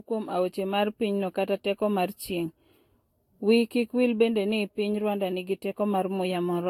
kuom aoche mar pinyno kata teko mar chieng', wii kik wil bende ni piny Rwanda nigi teko mar muya moromo.